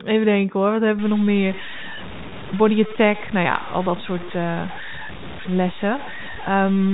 even denken hoor, wat hebben we nog meer? Body attack, nou ja, al dat soort eh, lessen. Ehm,